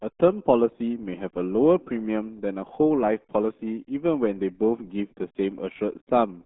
a term policy may have a lower premium than a whole life policy even when they both give the same assured sum